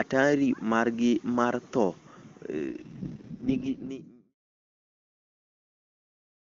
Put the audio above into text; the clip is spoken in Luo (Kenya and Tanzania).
hatari mar gi mar dhoo nyalore e yoo mayot kopogore